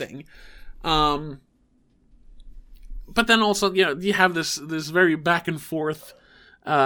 Um. But then also, you know, you have this this very back and forth uh,